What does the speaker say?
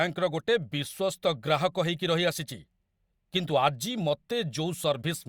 ବ୍ୟାଙ୍କ୍‌ର ଗୋଟେ ବିଶ୍ୱସ୍ତ ଗ୍ରାହକ ହେଇକି ରହିଆସିଚି, କିନ୍ତୁ ଆଜି ମତେ ଯୋଉ ସର୍ଭିସ୍